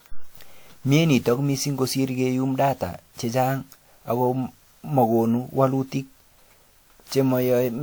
Mie nito missing kosiir keyum data checha'ng akomokonu walutik cheyamei